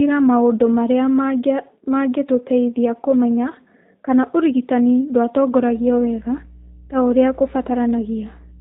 Maũndũ marĩa mangĩtũteithia kũmenya kana ũrigitani ndwatongoragio wega ta ũrĩa kũbataranagia ,